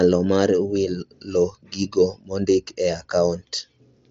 nyalo mar wilo gigo mondiki ei akauont